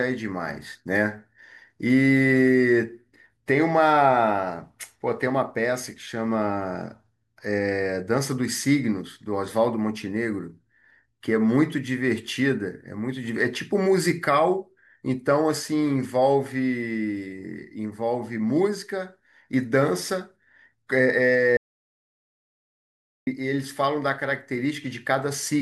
é demais, né? E Tem uma, pô, tem uma peça que chama é, Dança dos Signos, do Oswaldo Montenegro, que é muito divertida, é muito, di- é tipo musical, então assim envolve envolve música e dança é, e, e eles falam da característica de cada